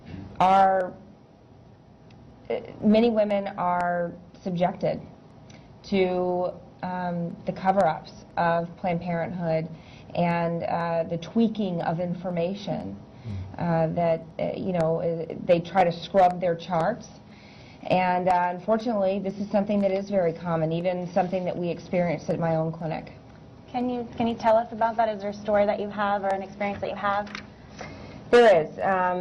are, eh, many women are subjected to um, the cover-ups of Planned Parenthood and uh, the tweaking of information mm. uh, that, uh, you know, eh, they try to scrub their charts. And uh, unfortunately, this is something that is very common, even something that we experienced at my own clinic. Can you, can you tell us about that? Is there a story that you have or an experience that you have? There is. Um,